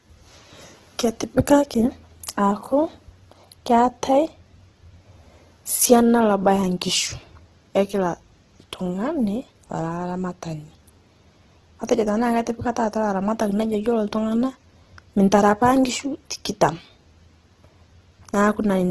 Ketipikaki aaku keetai sianaa laabaya nkishuu e kila ltung'ani ara laaramatani. Atejoo tana atipikaa taata laaramatan nejoo iyeloo ltung'ana mintarapaa nkishuu tikitaam. Naaku naa enia